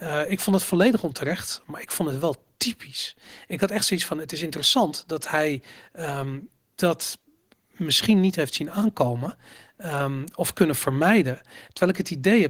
eh, ik vond het volledig onterecht, maar ik vond het wel typisch. Ik had echt zoiets van, het is interessant dat hij ehm, dat misschien niet heeft zien aankomen ehm, of kunnen vermijden. Terwijl ik het idee heb